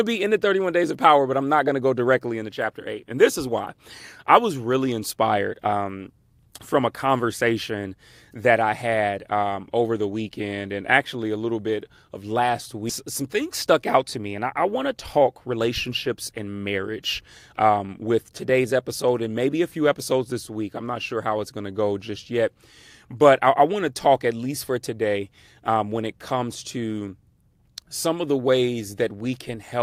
to be in the 31 Days of Power, but I'm not going to go directly into chapter eight. And this is why I was really inspired um, from a conversation that I had um, over the weekend and actually a little bit of last week. s- some things stuck out to me, and I, I want to talk relationships and marriage um, with today's episode and maybe a few episodes this week. I'm not sure how it's going to go just yet. But I, I want to talk, at least for today, um, when it comes to some of the ways that we can help